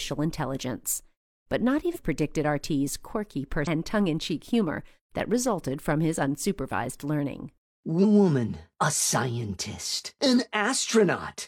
intelligence. But not have predicted RT's quirky and tongue in cheek humor that resulted from his unsupervised learning. One woman, a scientist, an astronaut,